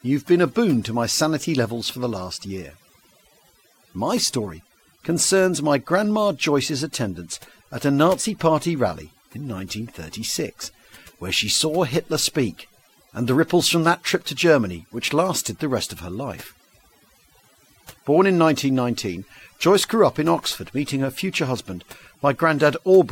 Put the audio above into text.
You've been a boon to my sanity levels for the last year. My story concerns my Grandma Joyce's attendance at a Nazi Party rally in 1936, where she saw Hitler speak, and the ripples from that trip to Germany, which lasted the rest of her life. Born in 1919, Joyce grew up in Oxford, meeting her future husband, my granddad Aubrey,